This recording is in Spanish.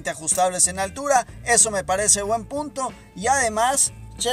ajustables en altura. Eso me parece buen punto. Y además,